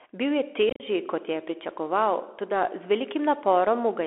Bil je težji, kot je pričakoval, toda z velikim naporom mu ga